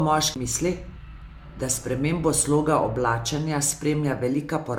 moških misli, da spremembo sloga oblačenja spremlja velika